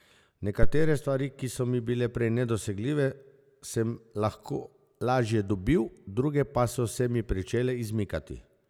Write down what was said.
Nekatere stvari, ki so mi bile prej nedosegljive, sem lahko lažje dobil, druge pa so se mi pričele izmikati.